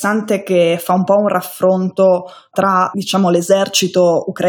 interessante che fa un po' un raffronto tra, diciamo, l'esercito